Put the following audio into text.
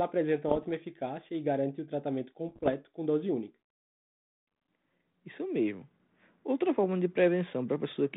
ela apresenta ótima eficácia e garante o tratamento completo com dose única. Isso mesmo. Outra forma de prevenção para a pessoa que